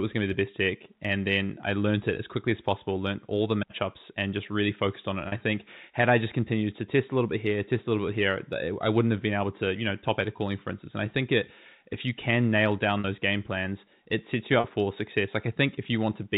was going to be the best deck, and then I learnt it as quickly as possible. Learnt all the matchups and just really focused on it. And I think had I just continued to test a little bit here, test a little bit here, I wouldn't have been able to, you know, top out of calling, for instance. And I think it, if you can nail down those game plans, it sets you up for success. Like I think if you want to beat